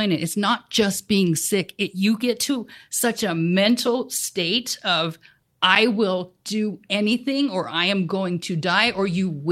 it. It's not just being sick, it, you get to such a mental state of, I will do anything or I am going to die or you